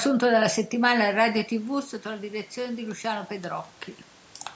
assunto dalla "Settimana Radio Tv", sotto la direzione di Luciano Pedrocchi.